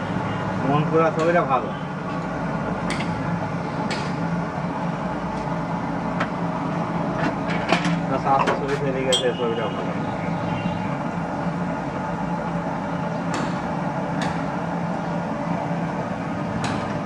মন করা ছবিটা ভালো মিলি